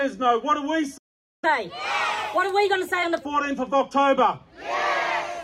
says no, what do we say? What are we going to say on the 14th of October?